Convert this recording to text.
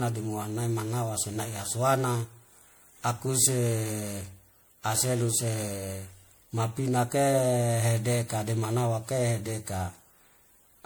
dumuanai manawa senai hasuana akuse seluse mapineke hade kade manawake deka